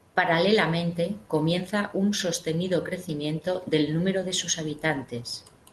Paralelamente comienza un sostenido crecimiento del número de sus habitantes.